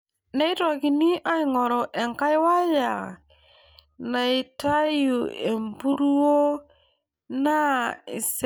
Neitokini aing'oru enkae waya naitayu empuruo naa